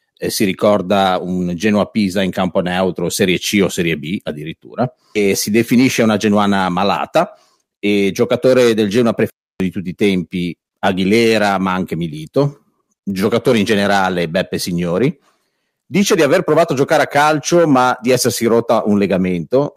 Eh, si ricorda un Genoa-Pisa in campo neutro, Serie C o Serie B addirittura, e si definisce una genuana malata. E giocatore del Genoa preferito di tutti i tempi, Aguilera, ma anche Milito. Giocatore in generale, Beppe Signori. Dice di aver provato a giocare a calcio, ma di essersi rotta un legamento.